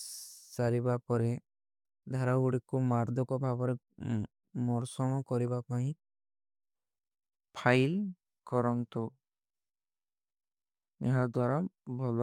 କୃଷା ମେଂ ଧର୍ମକୁ ଡୁ ମାର ମୋର୍ସୋ କ୍ରୁବା ପାଈ। ଫାଇଲ କ୍ରାଂତୋ ଯହା ଭାଲା ଜରନ